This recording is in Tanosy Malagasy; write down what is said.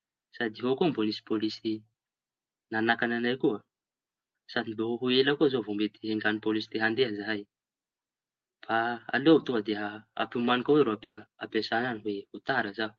sady zao koa mbô nisy polisy nañakana añay koa. Sady mbô ela koa zao vao mety engañy pôlisy ty andea zahay. A- aleo tonga dia a- ampiomañiko avao ireo am-piasaña añy hoe ho tara zaho.